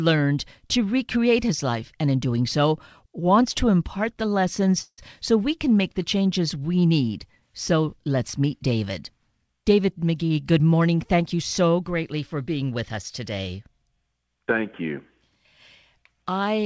learned to recreate his life, and in doing so, wants to impart the lessons so we can make the changes we need so let's meet David. David Magee, good morning. Thank you so greatly for being with us today. Thank you. I